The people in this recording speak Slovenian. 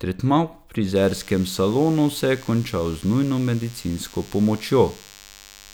Tretma v frizerskem salonu se je končal z nujno medicinsko pomočjo.